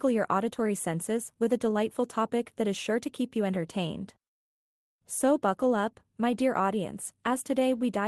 your auditory senses with a delightful topic that is sure to keep you entertained. So buckle up, my dear audience, as today we dive